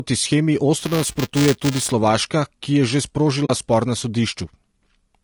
proti shemi ostro nasprotuje tudi Slovaška, ki je že sprožila spor na sodišču.